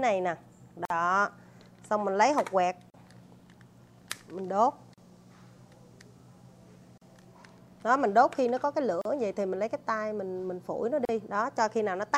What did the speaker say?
này nè đó xong mình lấy hột quẹt mình đốt đó mình đốt khi nó có cái lửa vậy thì mình lấy cái tay mình mình phủi nó đi đó cho khi nào nó tắt